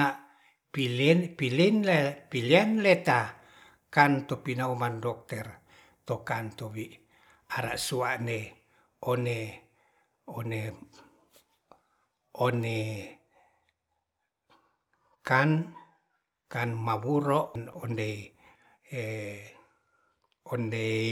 na pilien-pilien le ta kan to pi nauman dikter to kanto bi ara sua'ne one one one kan mautro ondei